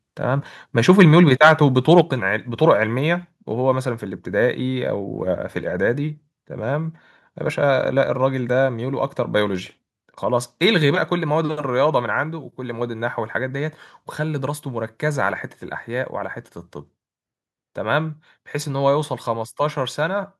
تمام بشوف الميول بتاعته بطرق عل- بطرق علمية وهو مثلا في الابتدائي أو آه، في الإعدادي تمام يا باشا لا الراجل ده ميوله أكتر بيولوجي خلاص الغي بقى كل مواد الرياضة من عنده وكل مواد النحو والحاجات ديت وخلي دراسته مركزة على حتة الأحياء وعلى حتة الطب تمام بحيث ان هو يوصل 15 سنة